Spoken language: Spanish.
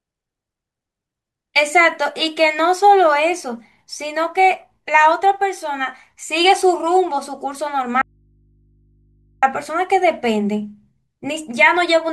Exacto, y que no solo eso, sino que la otra persona sigue su rumbo, su curso normal, la persona que depende ni- ya no lleva